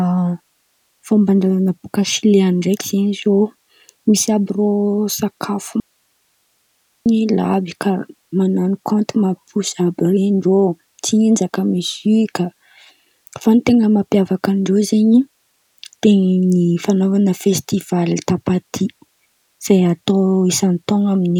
fomban-drazan̈a boàka silia an̈y ndraiky zen̈y zio. Misy àby rô sakafo ela karà man̈ano konty mampiposy àby ren̈y rô: Tsinjaka, miozika. Fa ny ten̈a mapiavan-drozen̈y, de ny fanaovan̈a festivaly tapaty. Izay atao isan-taon̈o amin'olo